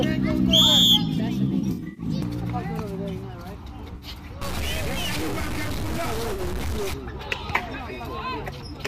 The